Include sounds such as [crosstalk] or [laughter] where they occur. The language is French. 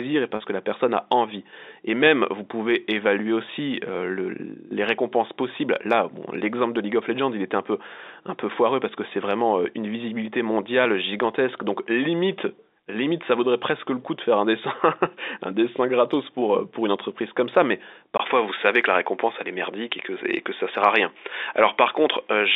et parce que la personne a envie. Et même, vous pouvez évaluer aussi euh, les récompenses possibles. Là, l'exemple de League of Legends, il était un peu, un peu foireux parce que c'est vraiment une visibilité mondiale gigantesque. Donc, limite, limite, ça vaudrait presque le coup de faire un dessin, [laughs] un dessin gratos pour, pour une entreprise comme ça, mais parfois vous savez que la récompense elle est merdique et que, et que ça sert à rien. Alors par contre, je j'ai